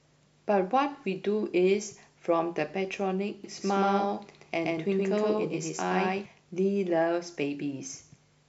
but what we know is from that patriarchal smile and twinkle in his eyes Lee loves babies